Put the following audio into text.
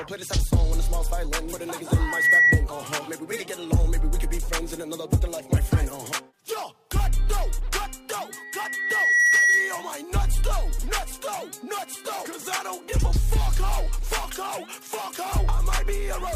play this at a song when the small violin. Put the niggas in my scrap bin, uh-huh. Maybe we could get along, maybe we could be friends in another book of life, my friend, uh-huh though. Baby, on my nuts though, nuts though, nuts though. Cause I don't give a fuck ho, fuck ho, fuck ho. I might be around